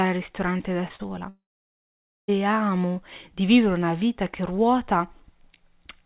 al ristorante da sola e amo di vivere una vita che ruota